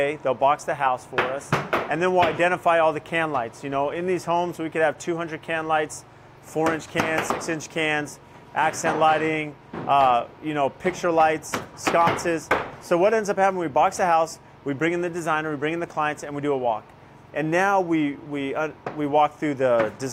day, they'll box the house for us, and then we'll identify all the can lights. You know, in these homes, we could have 200 can lights, four inch cans, six inch cans, accent lighting, uh, you know, picture lights, sconces. So what ends up happening, we box the house, we bring in the designer, we bring in the clients, and we do a walk. And now we, we, uh, we walk through the